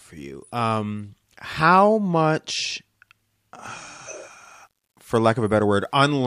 for you. Um, how much, uh, for lack of a better word,